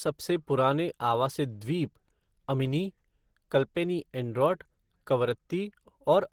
सबसे पुराने आवासित द्वीप अमिनी, कल्पेनी एंड्रोट, कवरत्ती और